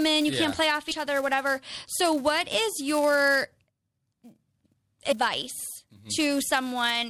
woman. You yeah. can't play off each other, whatever. So, what is your advice mm-hmm. to someone